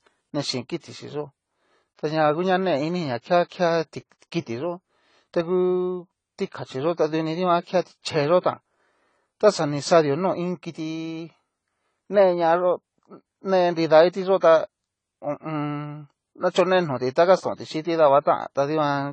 xhin ni kiti xhí yó ta ñajan nguna ini ña kea kea ti kiti yó, ta ngu tikachi yó ta duni dikuan gaketi chee yó tán, ta xa ni xadio no iin kiti, neña yó ne nrida kitiyó ta ho o on. nachone noti ta kastonti chin kiti daba tán, ta dikuan